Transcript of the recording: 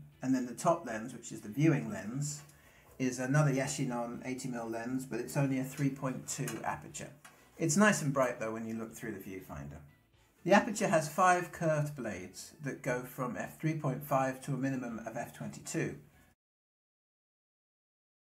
And then the top lens, which is the viewing lens, is another Yashinon 80mm lens, but it's only a 3.2 aperture. It's nice and bright though when you look through the viewfinder. The aperture has five curved blades that go from f3.5 to a minimum of f22. The leaf shutter has speeds that range